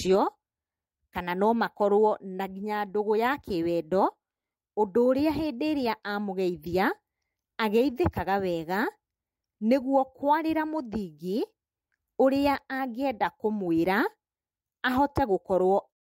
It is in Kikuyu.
ũcio kana no makorwo na nginya ndũgũ ya kĩwendo, ũndũ ũrĩa hĩndĩ ĩrĩa amũgeithia ageithĩkaga wega, nĩguo kwarĩra mũthing,i ũrĩa angĩenda kũmwĩra ahote gũkorwo